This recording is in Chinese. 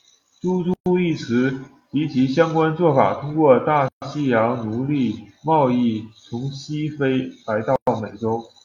朱朱一词及其相关做法，通过大西洋奴隶贸易从西非来到美洲。